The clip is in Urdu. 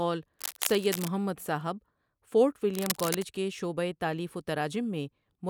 بقول Syed Muhammad Sahib Fort William College کے شعبہئ تالیف و تراجم میں